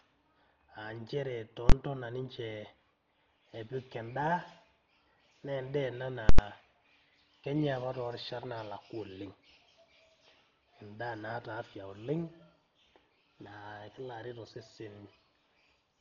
aa nchere too ntona ninche epik en`daa. Naa en`daa naa kenyai apa too rishat naalakua oleng. En`daa naata afya oleng naa kelo aret osesen